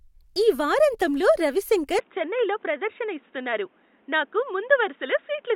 ఈ వారాంతంలో రవిశంకర్ చెన్నైలో ప్రదర్శన ఇస్తున్నారు, నాకు ముందు వరుసలో సీట్లు